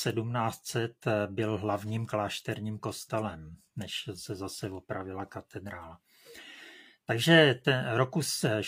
1700 byl hlavním klášterním kostelem, než se zase opravila katedrála. Takže ten roku